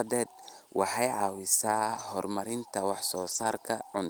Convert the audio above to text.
waxay caawisaa horumarinta wax soo saarka